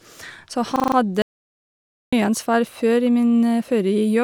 Så hadde mye ansvar før i min forrige